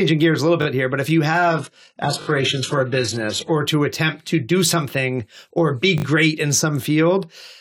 changing gears a little bit here, but if you have aspirations for a business or to attempt to do something or be great in some field,